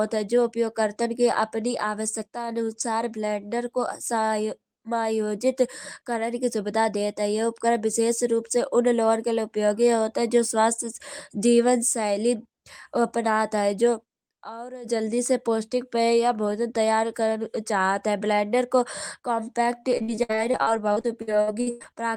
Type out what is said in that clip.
होत है। जो उपयोग करतन की अपनी आवश्यकता अनुसार ब्लेंडर को समायोजित अरन की सुविधा देते है। यो उपकरण विशेष रूप से उन लोगन के लये उपयोगी होत है। जो स्वास्थ्य जीवन शैली अपनात है। जो और जल्दी से पोष्तिक पे या भोजन तैयार करण चहत है। ब्लेंडर कॉम्पैक्ट डिज़ाइन और बहुत उपयोगी